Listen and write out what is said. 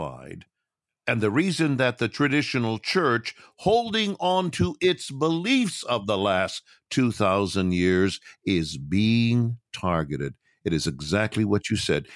and the reason that the traditional church, holding on to its beliefs of the last 2,000 years, is being targeted. It is exactly what you said.